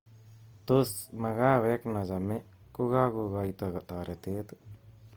Tos, makawek nachome kokoityo toretet?